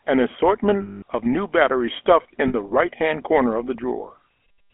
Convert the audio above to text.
an assortment of new batteries stuffed in the right hand corner of the drawer.